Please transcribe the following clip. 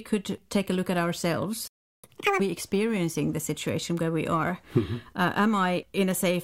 could take a look at ourselves. Like how are we experiencing the situation where we are? uh, am I in a safe